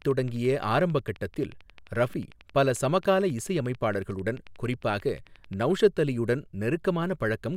தொடங்கிய ஆரம்பக் கட்டத்தில், ரஃபி பல சமகால இசையமைப்பாளர்களுடன், குறிப்பாக நௌஷத் அலியுடன் நெருக்கமான பழக்கம்